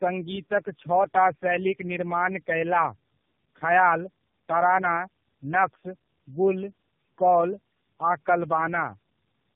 सङ्गीतक छओटा शैलीक निर्माण कयलाह, 'खयाल, तराना, नक्श, गुल, कौल आ कलबाना'।